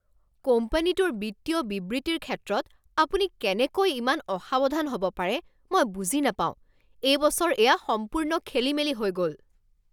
কোম্পানীটোৰ বিত্তীয় বিবৃতিৰ ক্ষেত্ৰত আপুনি কেনেকৈ ইমান অসাৱধান হ'ব পাৰে মই বুজি নাপাওঁ। এই বছৰ এয়া সম্পূৰ্ণ খেলিমেলি হৈ গ'ল।